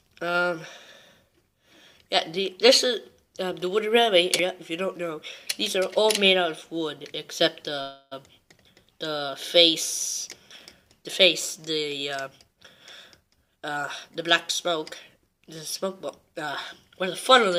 Um, yeah, the, this is um, the wooden railway area, if you don't know. These are all made out of wood, except the... Um, uh, the face, the face, the uh, uh, the black smoke, the smoke uh, where the funnel